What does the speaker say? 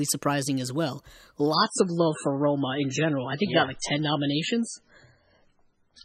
surprising as well. Lots of love for Roma in general. I think yeah. got like ten nominations.